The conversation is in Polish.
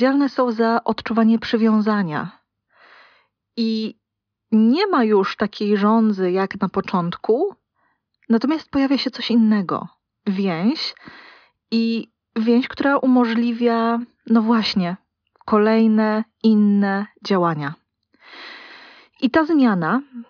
są za odczuwanie przywiązania. I nie ma już takiej żądzy jak na początku, natomiast pojawia się coś innego więź i więź, która umożliwia, no właśnie, kolejne inne działania. I ta zmiana,